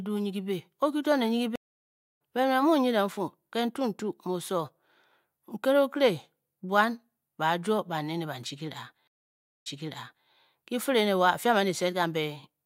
eduu nyi kyibi, o-kyu to ne eduu nyi kyibi. bod me mu n-nyid ng n-fu, ke ntuntu, mu osowo, nkere okire bwan ba jwo bane ne banchi kyira kyi-firi ene wa wo a fii a- man e sed kambe